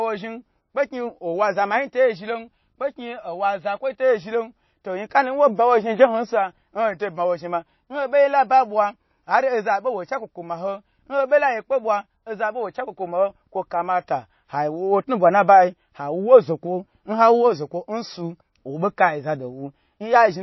wo zhnin, kpeknyi owa zamayi to zhilon, kpeknyi owa zakwoi to zhi lon, to nyika nu n wo bma w zhni njen nsa, n to to bmawo zhni ma. N ho ɓei laba ɓwa, har oza ɓe wo che a kwokwo ma ho, nho ɓo la yekpe ɓwa, oza ɓe wo che akwo kwo ma ho, kwo kamata ha wo wo wo tnu bwa n nabayi, ha wu wo zokwo n ha wu wo zokwo n su, wo ɓo kai zado wu. N ya zhni